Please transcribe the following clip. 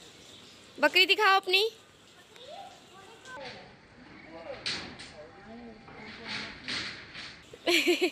बकरी दिखाओ अपनी